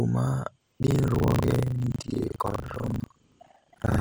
kuma dinruoge nitie kod romb rach